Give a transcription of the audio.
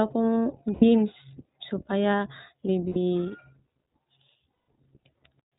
lopo jeans supaya lebih